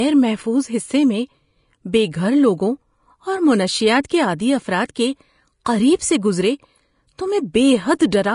محفوظ حصے میں بے گھر لوگوں اور منشیات کے عادی افراد کے قریب سے گزرے تو میں بے حد ڈرا